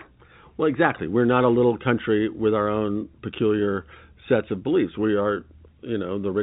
Well, exactly. We're not a little country with our own peculiar sets of beliefs. We are, you know, the